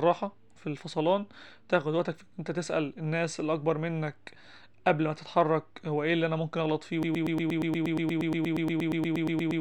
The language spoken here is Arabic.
الراحه في الفصلان تاخد وقتك في انت تسال الناس اللي اكبر منك قبل ما تتحرك هو ايه اللي انا ممكن اغلط فيه وايه